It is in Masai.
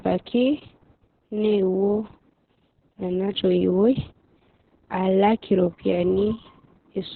ebaki neewuo enatoiwuoi alak iropiyiani